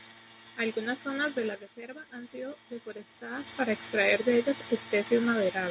Algunas zonas de la reserva han sido deforestadas para extraer de ellas especies maderables.